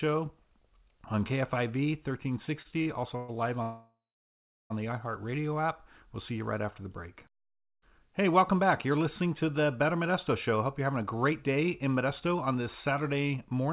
Show on KFIV 1360, also live on the iHeartRadio app. We'll see you right after the break. Hey, welcome back. You're listening to the Better Modesto Show. Hope you're having a great day in Modesto on this Saturday morning.